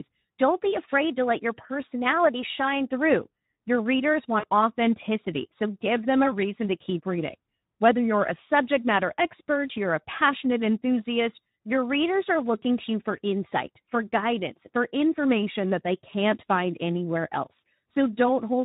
Don't be afraid to let your personality shine through. Your readers want authenticity, so give them a reason to keep reading. Whether you're a subject matter expert, you're a passionate enthusiast, your readers are looking to you for insight, for guidance, for information that they can't find anywhere else. So don't hold